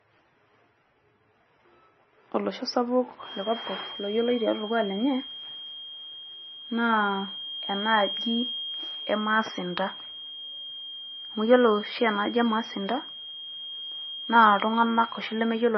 olosho sapuk le kop kop loyioloi tiatua olkuak lenye naa enaaji e maasinta. Amu yiolo oshi enaji e maasinta naa iltung`anak lemeyiolo